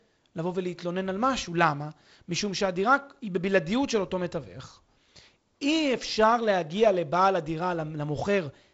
לבוא ולהתלונן על משהו. למה? משום שהדירה היא בבלעדיות של אותו מתווך. אי אפשר להגיע לבעל הדירה, למוכר,